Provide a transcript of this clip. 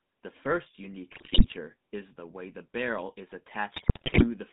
The first unique feature is the way the barrel is attached to the